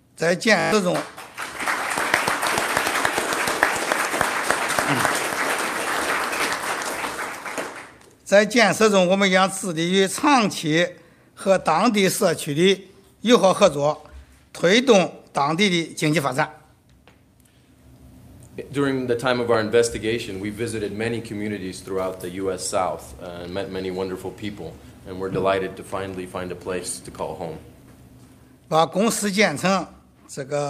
在建设中，在建设中，我们将致力于长期。和当地社区的友好合作，推动当地的经济发展。During the time of our investigation, we visited many communities throughout the U.S. South and met many wonderful people, and we're delighted to finally find a place to call home. 把公司建成这个